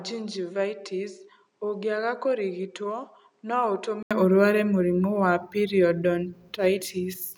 gingivitis ũngĩaga kũrigitwo no ũtũme ũrware mũrimũ wa periodontitis.